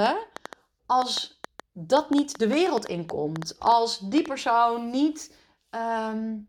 als dat niet de wereld inkomt. Als die persoon niet, ehm,